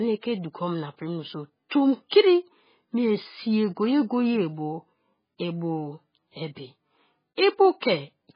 ani ke duko omna pri mioso tomkri mie siia o-go-ye bu i bu e bi, ibu ke